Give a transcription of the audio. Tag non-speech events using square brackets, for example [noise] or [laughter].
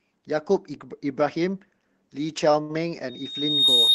Yaacob [unintelligible] Ibrahim Lee Chiaw Meng and Evelyn Goh